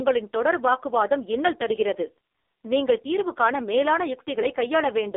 உங்களின் தொடர் வாக்குவாதம் இன்னல் தருகிறது, நீங்கள் தீர்வு காண மேலான யுக்திகளை கையாள வேண்டும்